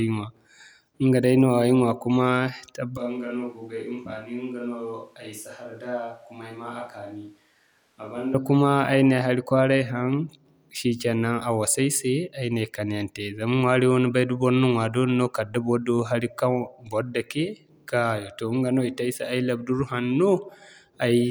ay ɲwa. Ɲga dayno ay ɲwa kumaa, tabbas ɲga no goono gay hinfaani kuma ɲga no ay sahar da ay ma a kaani. A banda kumaa, ay na ay hari kwaaray haŋ shikenan a wasa ay se, ay na ay kani yaŋ te. Zama ɲwaari wo ni bay da bor na ɲwa doole no kala da bor du hari kaŋ bor dake, ka hayo toh ɲga no i te ay se ay labduru hanno, ay